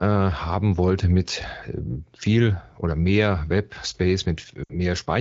äh, haben wollte mit ähm, viel oder mehr Webspace, mit mehr